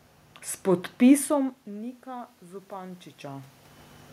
S podpisom Nika Zupančiča.